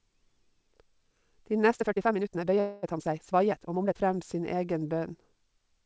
De neste 45 minuttene bøyet han seg, svaiet og mumlet frem sin egen bønn.